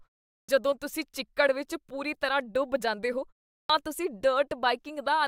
ਜਦੋਂ ਤੁਸੀਂ ਚਿੱਕੜ ਵਿੱਚ ਪੂਰੀ ਤਰ੍ਹਾਂ ਡੁੱਬ ਜਾਂਦੇ ਹੋ ਤਾਂ ਤੁਸੀਂ ਡਰਟ ਬਾਈਕੀੰਗ ਦਾ